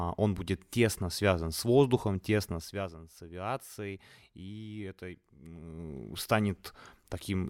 он будет тесно связан с воздухом, тесно связан с авиацией, и это э, станет таким